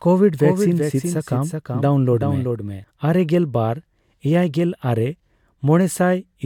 Covid vaccine ᱥᱤᱫ ᱥᱟᱠᱟᱢ download ᱢᱮ ᱟᱨᱮᱜᱮᱞ ᱵᱟᱨ ,ᱮᱭᱟᱭᱜᱮᱞ ᱟᱨᱮ ,ᱢᱚᱲᱮᱥᱟᱭ